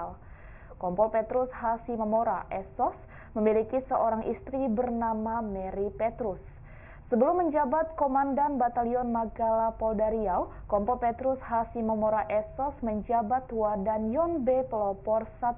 Kompol Petrus Hasi Memora Esos memiliki seorang istri bernama Mary Petrus. Sebelum menjabat Komandan Batalion Magala Polda Riau, Kompol Petrus Hasi Memora Esos menjabat Wadan Yon B Pelopor Sat